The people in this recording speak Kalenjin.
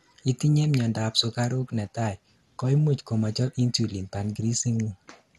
itinyei miandap sugaruk 1,koimuch komochob insulin pancreas ingung